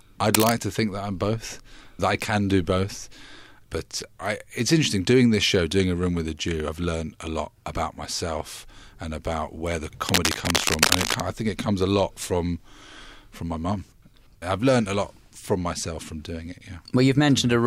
I'd like to think that I'm both. That I can do both. But I, it's interesting doing this show, doing a room with a Jew. I've learned a lot about myself and about where the comedy comes from, and it, I think it comes a lot from from my mum. I've learned a lot from myself from doing it. Yeah. Well, you've mentioned a